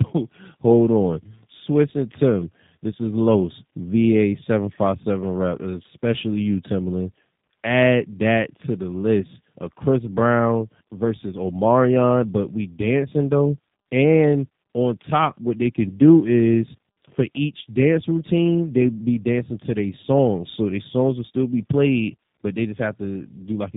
yo. hold on. Swizz and Tim this is Los VA seven five seven rep, especially you Timbaland. Add that to the list of Chris Brown versus Omarion, but we dancing though. And on top, what they can do is for each dance routine, they be dancing to their songs. So their songs will still be played, but they just have to do like a